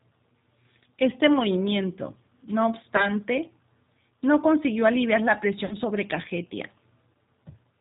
Este movimiento, no obstante, no consiguió aliviar la presión sobre Kajetia.